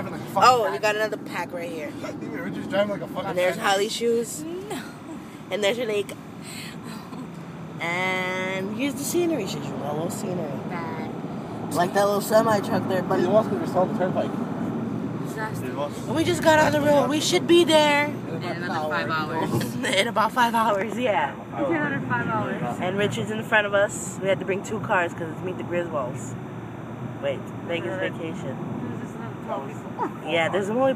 like a fucking Oh, you got another pack right here. Richard's driving like a fucking And there's Holly shoes. No. And there's like. And here's the scenery, she's a little scenery. Bad. Like that little semi truck there, buddy. the Turnpike disaster. And we just got on the road. We should be there. In another five hours. in about five hours, yeah. In another five hours. And Richard's in front of us. We had to bring two cars because it's Meet the Griswolds. Wait, Vegas right. vacation. Yeah, there's only